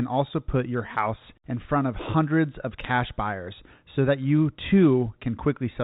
also put your house in front of hundreds of cash buyers so that you too can quickly sell